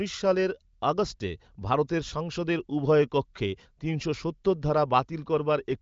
উনিশ সালের আগস্টে ভারতের সংসদের উভয় কক্ষে তিনশো সত্তর ধারা বাতিল করবার